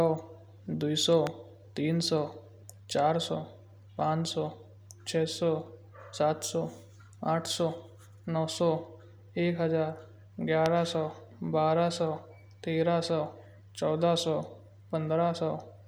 दो सौ, तीन सौ, चार सौ, पाँच सौ, छः सौ, सात सौ, आठ सौ, नौ सौ, एक हजार। ग्यारह सौ, बारह सौ, तेरह सौ, चौदह सौ, पंद्रह सौ,